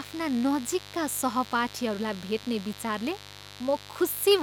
आफ्ना नजिकका सहपाठीहरूलाई भेट्ने विचारले म खुसी